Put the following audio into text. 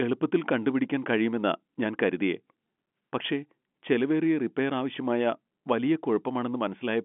എളുപ്പത്തിൽ കണ്ടുപിടിക്കാൻ കഴിയുമെന്നാ ഞാൻ കരുതിയേ, പക്ഷെ ചെലവേറിയ റിപ്പയർ ആവശ്യമായ വലിയ കുഴപ്പമാണെന്ന് മനസ്സിലായപ്പോ